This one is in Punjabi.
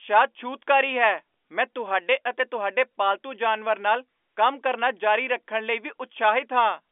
ਉਤਸ਼ਾਹ ਛੂਤਕਾਰੀ ਹੈ! ਮੈਂ ਤੁਹਾਡੇ ਅਤੇ ਤੁਹਾਡੇ ਪਾਲਤੂ ਜਾਨਵਰ ਨਾਲ ਕੰਮ ਕਰਨਾ ਜਾਰੀ ਰੱਖਣ ਲਈ ਵੀ ਉਤਸ਼ਾਹਿਤ ਹਾਂ।